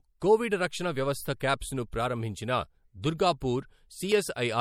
Covid రక్షణ వ్యవస్థ COPS ను ప్రారంభించిన దుర్గాపూర్ సీఎస్ఐఆర్